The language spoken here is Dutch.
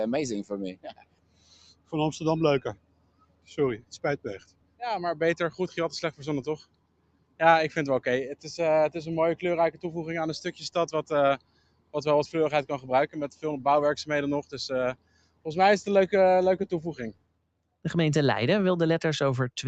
amazing for me. Van Amsterdam leuker. Sorry, het spijt me echt. Ja, maar beter goed gejat dan slecht verzonnen, toch? Ja, ik vind het wel oké. Het, is, eh, het is een mooie kleurrijke toevoeging aan een stukje stad wat, eh, wat wel wat vleurigheid kan gebruiken met veel bouwwerkzaamheden nog. Dus eh, volgens mij is het een leuke, leuke toevoeging. De gemeente Leiden wil de letters over twee